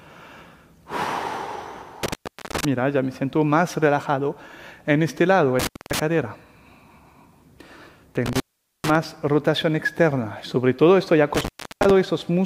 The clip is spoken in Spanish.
mira, ya me siento más relajado en este lado, cadera. Tengo más rotación externa. Sobre todo estoy acostumbrado esos